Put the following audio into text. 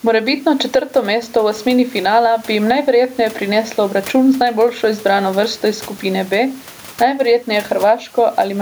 Morebitno četrto mesto v osmini finala bi jim najverjetneje prineslo obračun z najboljšo izbrano vrsto iz skupine B, najverjetneje Hrvaško ali